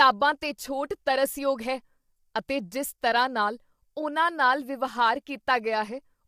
ਕਿਤਾਬਾਂ 'ਤੇ ਛੋਟ ਤਰਸਯੋਗ ਹੈ ਅਤੇ ਜਿਸ ਤਰ੍ਹਾਂ ਨਾਲ ਉਨ੍ਹਾਂ ਨਾਲ ਵਿਵਹਾਰ ਕੀਤਾ ਗਿਆ ਹੈ